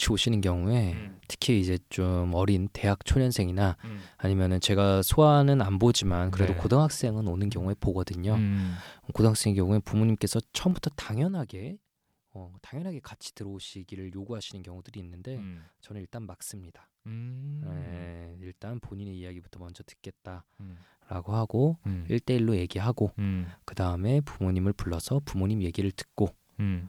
오시는 경우에 음. 특히 이제 좀 어린 대학 초년생이나 음. 아니면은 제가 소아는 안 보지만 그래도 네. 고등학생은 오는 경우에 보거든요. 음. 고등학생의 경우에 부모님께서 처음부터 당연하게 어, 당연하게 같이 들어오시기를 요구하시는 경우들이 있는데 음. 저는 일단 막습니다. 에, 음. 네, 일단 본인의 이야기부터 먼저 듣겠다. 라고 음. 하고 일대일로 얘기하고 그 다음에 부모님을 불러서 부모님 얘기를 듣고 음.